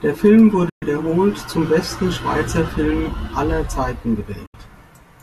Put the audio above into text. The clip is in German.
Der Film wurde wiederholt zum besten Schweizer Film „aller Zeiten“ gewählt.